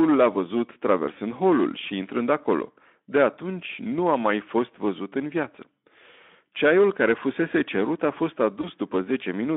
l-a văzut traversând holul și intrând acolo. De atunci nu a mai fost văzut în viață. Ceaiul care fusese cerut a fost adus după 10 minute,